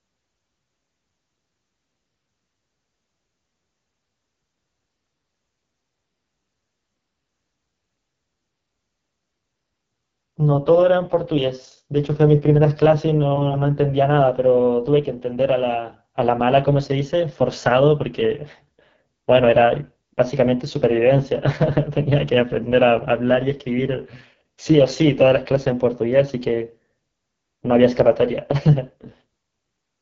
No, todo era en portugués. De hecho, fui a mis primeras clases y no, no entendía nada, pero tuve que entender a la, a la mala, como se dice, forzado, porque, bueno, era básicamente supervivencia. Tenía que aprender a hablar y escribir sí o sí todas las clases en portugués, así que no había escapatoria.